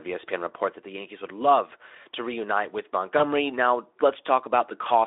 ESPN reports that the Yankees would love to reunite with Montgomery. Now, let's talk about the cost